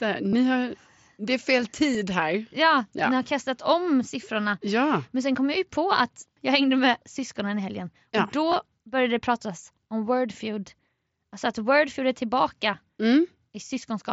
Så här, ni har det är fel tid här. Ja, ja. ni har kastat om siffrorna. Ja. Men sen kom jag ju på att jag hängde med syskonen i helgen. Ja. Och då började det pratas om Wordfeud. Alltså att Wordfeud är tillbaka mm. i syskonskaran